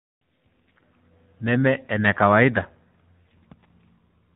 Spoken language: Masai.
Neme enekawaida?